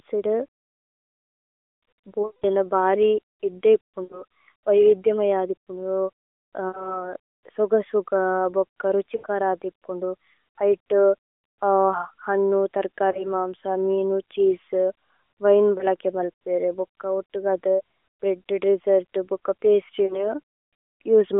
ഫ്രന്സിദു ബോജന ബാരി ഇദ്ദേ ഇപ്പുന്ദു വൈവിദ്യ। മയദ് ഇപ്പുന്ദു സോഗ സോഗ ബുക്ക। രുഛികര അദ് ഇപ്പുന്ദു ഐതു ഹന്നു। തര്കരി മാമ്സ മീനു ഛീജു വൈന് ബലകേ മല്പേരേ। ഭുക്ക ഓത്കഗദു ബ്രേഅദ് ദേസ്സേര്ത് ബുക്ക പേസ്തീനു ഉസേ।